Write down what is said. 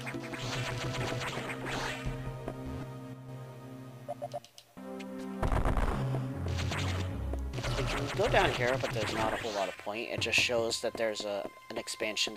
go down here, but there's not a whole lot of point. It just shows that there's a, an expansion